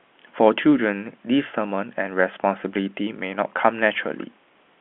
for children discernment and responsibility may not come naturally